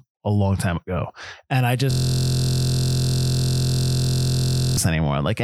a long time ago. And I just, this anymore. Like,